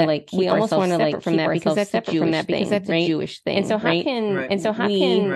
that we almost want to like keep ourselves separate from that because that's a Jewish thing, right? And so, how can